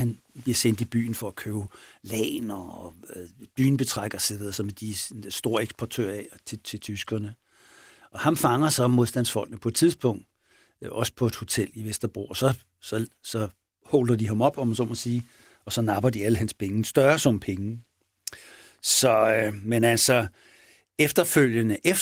bliver sendt i byen for at købe lagen og øh, dynbetræk og så som de store eksportører af til, til tyskerne. Og ham fanger så modstandsfolkene på et tidspunkt, øh, også på et hotel i Vesterbro, og så, så, så holder de ham op, om så må sige, og så napper de alle hans penge, større som penge. Så, øh, men altså, efterfølgende,